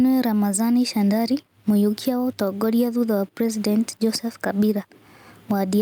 Ramazani Shadary, muiyũkia wa utongoria thutha wa President Joseph Kabila wa DR